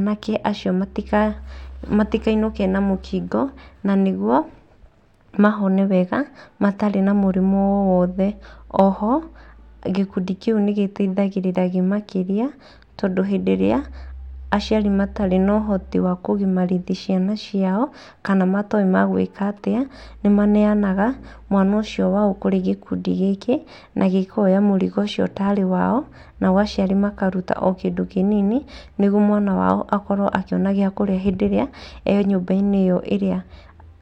aanake acio matikainũke na mũkingo, na nĩguo mahone wega, matarĩ na mũrimũ o wothe, oho gĩkundi kĩu nĩgĩteithagiriria makĩria, tondũ hĩndĩ ĩrĩa aciari matarĩ na ũhoti wa kũgimarithia ciana ciao, kana matoĩ megwĩka atĩa, nĩmaneanaga mwana ũcio wao kũrĩ gĩkundi gĩkĩ, na gĩkoya mũrigo ũcio tarĩ wao, nao aciari makaruta o kĩndũ kĩnini, nĩguo mwana wao akorwo akĩona gĩa kũrĩa hĩndĩ ĩrĩa e nyũmba-inĩ ĩyo ĩrĩa